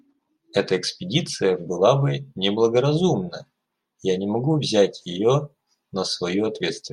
Эта экспедиция была бы неблагоразумна; я не могу взять ее на свою ответственность.